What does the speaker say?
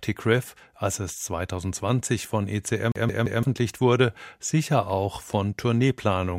Arctic Riff, als es 2020 von ECM veröffentlicht wurde, sicher auch von Tourneeplanungen